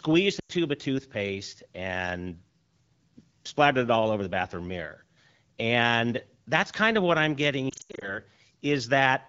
squeezed tube of toothpaste and splattered it all over the bathroom mirror. And that's kind of what I'm getting here is that